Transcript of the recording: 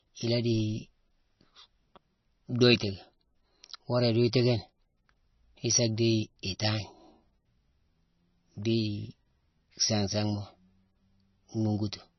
i la déye duyitiki. Wora iduyitiki ni, isaa dhéye itangne, dhéye sangh sanghma nhongutu,